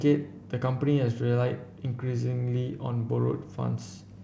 decade the company has relied increasingly on borrowed funds